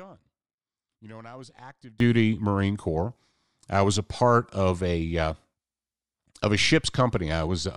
done. You know, when I was active duty Marine Corps, I was a part of a uh, of a ship's company. I was a